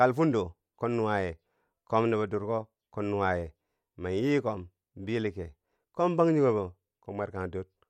kalfundo kom nuwaye, kom nubo durko kom nuwa yee, man yii kom bilenkee, kom bangjinghebbo kom mwerkan dor